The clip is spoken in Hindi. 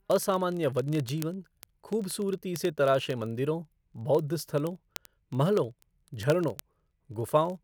असामान्य वन्य जीवन, ख़ूबसूरती से तराशे मंदिरों, बौद्ध स्थलों, महलों, झरनों, गुफाओं,